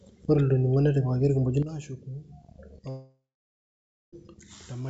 Ore ilo ningo netipika orkimojino ashuku le Myanmar.